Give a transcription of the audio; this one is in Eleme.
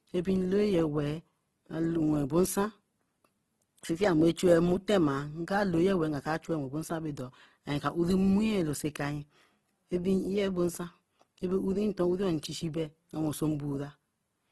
Ebin looye weer, a lowen bo nsan fiefiamuru chue mmu tema. Nka looye weeh nka chuey wen bo san bodo, ayen ka uri muye lo sai kayen. Abi eyen bosan, nga wen so mbuo ra,